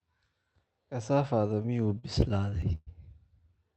Kasaafada miyuu bislaaday?